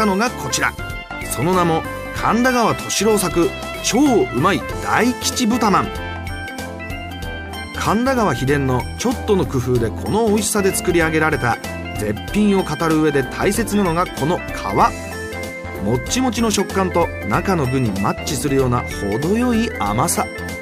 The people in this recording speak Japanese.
のがこちらその名も神田川敏郎作超うまい大吉豚まん神田川秘伝のちょっとの工夫でこの美味しさで作り上げられた絶品を語る上で大切なのがこの皮もっちもちの食感と中の具にマッチするような程よい甘さ